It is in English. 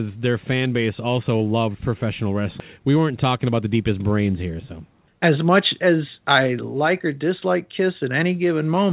their fan base also loved professional wrestling. we weren't talking about the deepest brains here. So as much as I like or dislike Kiss at any given